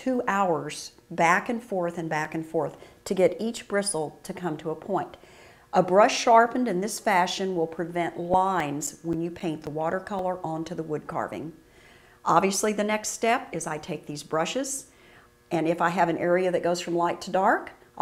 two hours back and forth and back and forth to get each bristle to come to a point. A brush sharpened in this fashion will prevent lines when you paint the watercolor onto the wood carving. Obviously, the next step is I take these brushes, and if I have an area that goes from light to dark,